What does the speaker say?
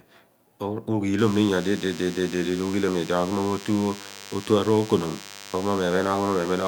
ughilom ni nyodi ididi di oghiilom nyodi osi oni aroo onom oghimom ephen oghim